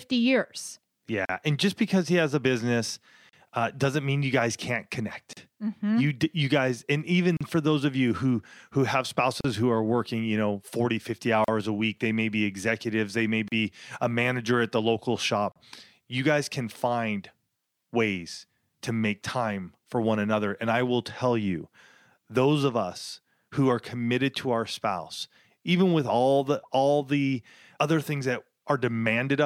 years. Yeah. And just because he has a business, uh, doesn't mean you guys can't connect. Mm-hmm. You you guys and even for those of you who who have spouses who are working, you know, 40, 50 hours a week, they may be executives, they may be a manager at the local shop. You guys can find ways to make time for one another and I will tell you, those of us who are committed to our spouse, even with all the all the other things that are demanded